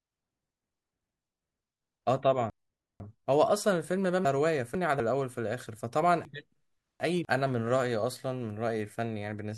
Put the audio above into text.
اه طبعا هو اصلا الفيلم مبني على رواية في الاول في الاخر فطبعا اي فيلم انا من رأيي اصلا من رأيي الفني يعني بالنسبة